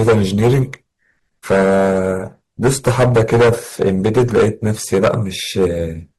انجينيرنج فدوست حبة كده في امبيدد لقيت نفسي لأ مش